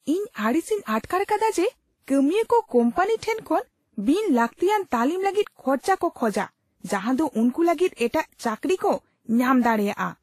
ᱤᱧ ᱟᱹᱲᱤᱥᱤᱧ ᱟᱴᱠᱟᱨ ᱟᱠᱟᱫᱟ ᱡᱮ ᱠᱟᱹᱢᱤᱭᱟᱹᱠᱚ ᱠᱳᱢᱯᱟᱱᱤ ᱴᱷᱮᱱ ᱠᱷᱚᱱ ᱵᱤᱱ ᱞᱟᱹᱠᱛᱤᱭᱟᱱ ᱛᱟᱹᱞᱤᱢ ᱞᱟᱹᱜᱤᱫ ᱠᱷᱚᱨᱪᱟ ᱠᱚ ᱠᱷᱚᱡᱟ ᱡᱟᱦᱟᱸ ᱫᱚ ᱩᱱᱠᱩ ᱞᱟᱹᱜᱤᱫ ᱮᱴᱟᱜ ᱪᱟᱹᱠᱨᱤ ᱠᱚ ᱧᱟᱢ ᱫᱟᱲᱮᱭᱟᱜᱼᱟ ᱾